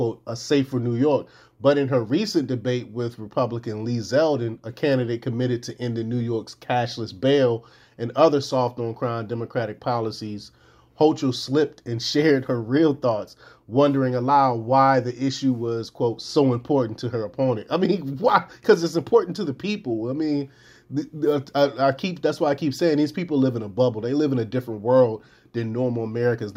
quote, a safer New York. But in her recent debate with Republican Lee Zeldin, a candidate committed to ending New York's cashless bail and other soft on crime Democratic policies, Hochul slipped and shared her real thoughts, wondering aloud why the issue was, quote, so important to her opponent. I mean, why? Because it's important to the people. I mean, uh, I, I keep that's why I keep saying these people live in a bubble. They live in a different world than normal Americans.